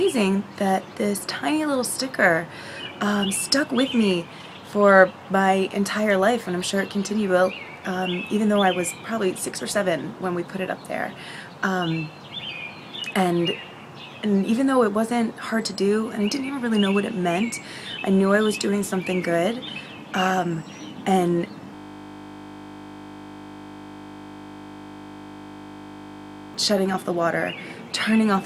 amazing that this tiny little sticker um, stuck with me for my entire life, and I'm sure it continued will, um, even though I was probably six or seven when we put it up there. Um, and and even though it wasn't hard to do and I didn't even really know what it meant, I knew I was doing something good. Um, and shutting off the water, turning off